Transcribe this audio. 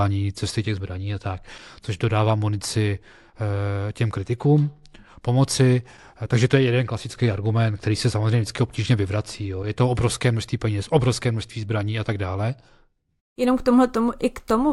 cesty těch zbraní a tak, což dodává munici eh, těm kritikům pomoci. Eh, takže to je jeden klasický argument, který se samozřejmě vždycky obtížně vyvrací. Jo. Je to obrovské množství peněz, obrovské množství zbraní a tak dále. Jenom k tomuhle tomu, i k tomu